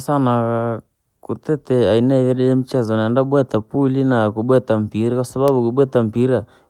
sana kwatite aina yalii mchezo, neenda buita puli na kubuita mpira, kwasababu kubuita mpiraa,